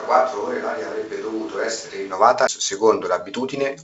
quattro ore l'aria avrebbe dovuto essere rinnovata secondo l'abitudine